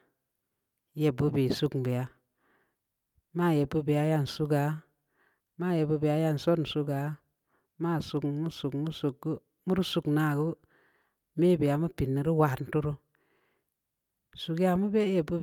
ya bubə suunbia ma ye bubəa ayan suuga ma ye bubda a yan nson suuga ma ye bubda a yan son suuga ma suugul-suugul-suugul muru suuk na gue me bia meri wan buru su gəa məa bə a bubə